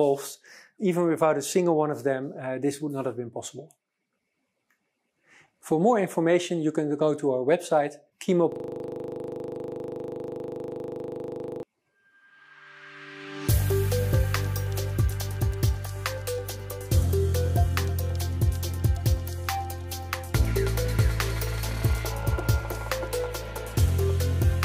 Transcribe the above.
involved. Even without a single one of them, uh, this would not have been possible. For more information, you can go to our website chemopomp.nl.